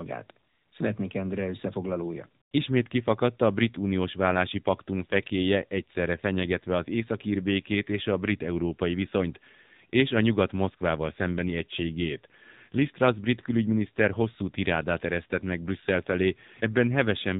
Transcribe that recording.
magát. Svetnik Endre összefoglalója. Ismét kifakadt a brit uniós vállási paktum fekéje, egyszerre fenyegetve az északír békét és a brit-európai viszonyt és a Nyugat-Moszkvával szembeni egységét. Lisztrasz brit külügyminiszter hosszú tirádát eresztett meg Brüsszel felé, ebben hevesen